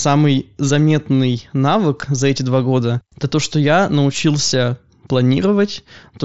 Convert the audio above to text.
самый заметный навык за эти два года — это то, что я научился планировать, то,